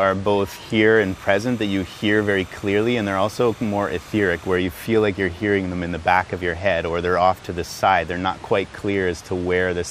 are both here and present that you hear very clearly, and they're also more etheric, where you feel like you're hearing them in the back of your head or they're off to the side. They're not quite clear as to where the